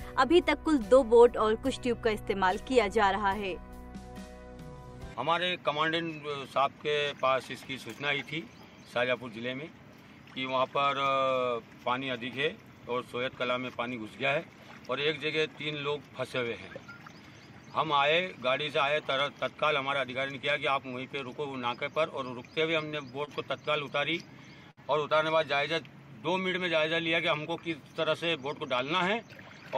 अभी तक कुल दो बोट और कुछ ट्यूब का इस्तेमाल किया जा रहा है हमारे कमांडेंट साहब के पास इसकी सूचना ही थी शाजापुर जिले में कि वहाँ पर पानी अधिक है और सोयत कला में पानी घुस गया है और एक जगह तीन लोग फंसे हुए हैं हम आए गाड़ी से आए तत्काल हमारा अधिकारी ने किया कि आप वहीं पे रुको नाके पर और रुकते हुए हमने बोट को तत्काल उतारी और उतारने बाद जायजा दो मिनट में जायज़ा लिया कि हमको किस तरह से बोट को डालना है